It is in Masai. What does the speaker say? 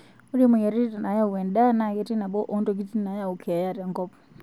Ore moyiaritin naayau endaa naa ketii nabo oo ntokitin naayau keeya tenkop.